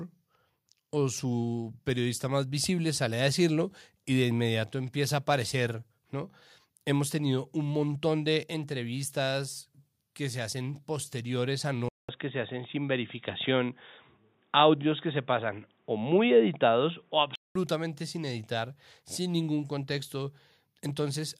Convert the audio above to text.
o su periodista más visible sale a decirlo y de inmediato empieza a aparecer, ¿no? Hemos tenido un montón de entrevistas que se hacen posteriores a notas que se hacen sin verificación audios que se pasan o muy editados o absolutamente sin editar, sin ningún contexto. Entonces